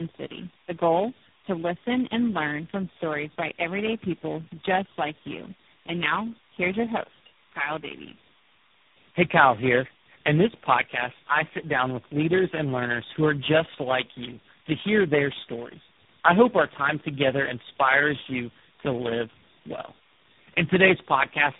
and city. The goal to listen and learn from stories by everyday people just like you. And now, here's your host, Kyle Davies. Hey, Kyle here. In this podcast, I sit down with leaders and learners who are just like you to hear their stories. I hope our time together inspires you to live well. In today's podcast,